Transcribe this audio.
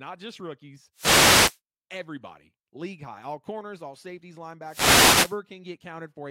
not just rookies, everybody. League high, all corners, all safeties, linebackers, whoever can get counted for